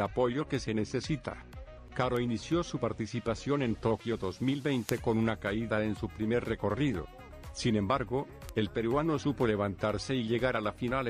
apoyo que se necesita. Caro inició su participación en Tokio 2020 con una caída en su primer recorrido. Sin embargo, el peruano supo levantarse y llegar a la final